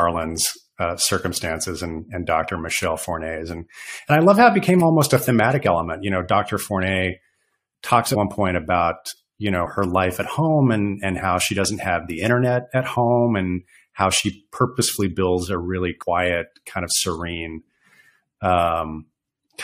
garland's uh, circumstances and, and Dr. Michelle Fournet's. And, and I love how it became almost a thematic element. You know, Dr. Fournet talks at one point about, you know, her life at home and, and how she doesn't have the internet at home and how she purposefully builds a really quiet, kind of serene um, kind